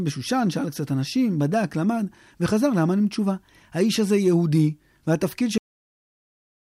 בשושן, שאל קצת אנשים, בדק, למד, וחזר לאמן עם תשובה. האיש הזה יהודי, והתפקיד שלו